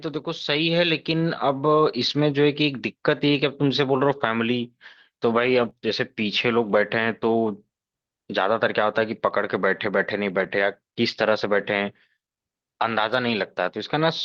तो देखो सही है लेकिन अब इसमें जो है कि एक दिक्कत ये है कि अब तुमसे बोल रहे हो फैमिली तो भाई अब जैसे पीछे लोग बैठे हैं तो ज्यादातर क्या होता है कि पकड़ के बैठे बैठे नहीं बैठे या किस तरह से बैठे हैं अंदाजा नहीं लगता है तो इसका ना